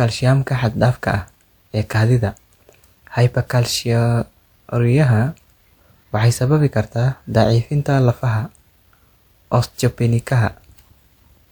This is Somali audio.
kaalshiyamka xad-dhaafka ah ee kaadida (hypercalciuriyaha) waxay sababi kartaa daciifinta lafaha (osteopenikaha).